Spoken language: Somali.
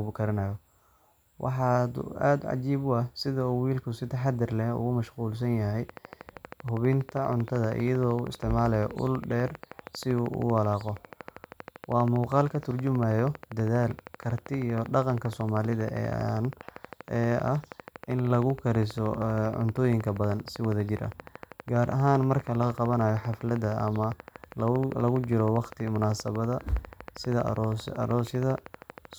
karinayo. Waxaa aad u cajiib ah sida uu wiilku si taxaddar leh ugu mashquulsan yahay hubinta cuntada iyadoo uu isticmaalayo ul dheer si uu u walaaqo. Waa muuqaal ka tarjumaya dedaal, karti iyo dhaqanka soomaalida ee ah in lagu kariso cuntooyin badan si wadajir ah, gaar ahaan marka la qabanayo xafladaha ama lagu jiro waqtiyo munaasabadaha sida aroosyada,